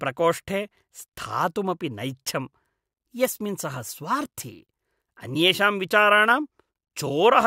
प्रकोष्ठे स्थातुमपि नैच्छं यस्मिन् सः स्वार्थी, अन्येषां विचाराणां चोरः